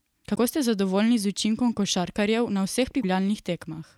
Kako ste zadovoljni z učinkom košarkarjev na vseh pripravljalnih tekmah?